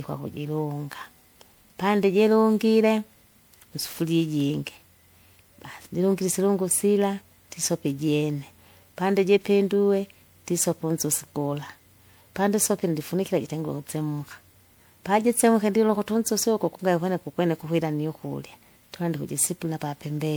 kwakujirunga, pandijilungire musufuria ijingi, basi ndilungire isilungu isilungu sila, ndisopa ijene, pandijindue, ndisopa unsosi gula, pandisopi ndifunikire jitengule ukusemka. Pasemke ndilo ukuti unsosi ugu kungea kwene kukwene kuwila miukulya, twanda ukujisikila papembeni,